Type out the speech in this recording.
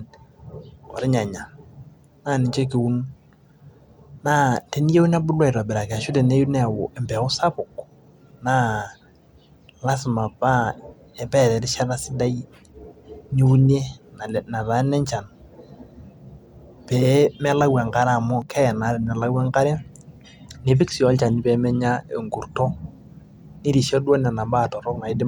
ornyanya naa ninche kiun naa teniyieu nebulu aitobiraki ashu teneyieu neyau empeku sapuk naa lasima paa, peeta erishata sidai niunie netana enenchan pee melau enkare amu keye naa tenelau enkare nipik sii olchani peemenya enkurto nirishe naa nena baa torrok naidim